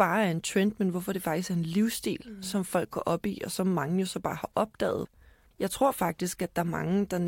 bare er en trend, men hvorfor det faktisk er en livsstil, mm. som folk går op i, og som mange jo så bare har opdaget. Jeg tror faktisk, at der er mange, der